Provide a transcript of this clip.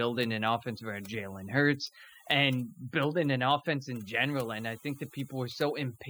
building an offense around Jalen Hurts and building an offense in general. And I think that people were so impatient.